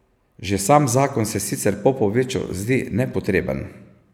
Že sam zakon se sicer Popoviču zdi nepotreben.